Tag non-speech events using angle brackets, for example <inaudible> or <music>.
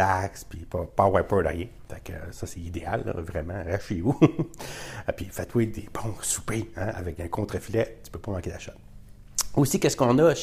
relax, puis pas, pas avoir euh, ça, c'est idéal, vraiment, reste chez vous. <laughs> Ah, puis faites-vous des bons soupers hein, avec un contre-filet, tu peux pas manquer la aussi, qu'est-ce qu'on a